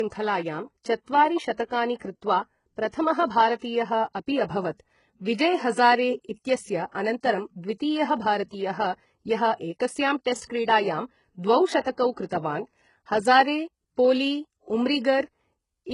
श्रृङ्खलायां चत्वारि शतकानि कृत्वा प्रथमः भारतीयः अपि अभवत्, विजय् हज़ारे इत्यस्य अनन्तरं द्वितीयः भारतीयः यः एकस्यां टेस्ट् क्रीडायां द्वौ शतकौ कृतवान् , हजारे, पोली उम्रिगर्